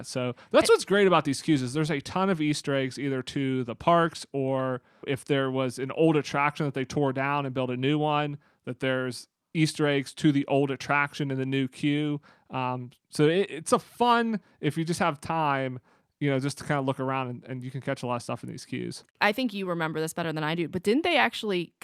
So that's what's great about these queues is there's a ton of Easter eggs either to the parks or if there was an old attraction that they tore down and built a new one, that there's Easter eggs to the old attraction in the new queue. Um, so it, it's a fun, if you just have time, you know, just to kind of look around and, and, you can catch a lot of stuff in these queues. I think you remember this better than I do, but didn't they actually